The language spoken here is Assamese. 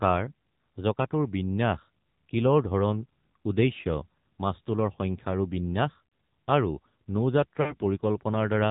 আকাৰ, জঁকাটোৰ বিন্যাস, কিলৰ ধৰণ, উদ্দেশ্য, মাস্তুলৰ সংখ্যা আৰু বিন্যাস, আৰু নৌযাত্ৰাৰ পৰিকল্পনাৰ দ্বাৰা